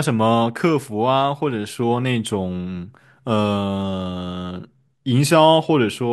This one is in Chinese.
什么客服啊，或者说那种呃营销，或者